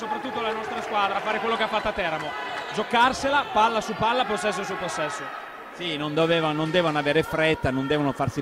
soprattutto la nostra squadra fare quello che ha fatto a Teramo, giocarsela palla su palla, possesso su possesso. Sì, non, doveva, non devono avere fretta, non devono farsi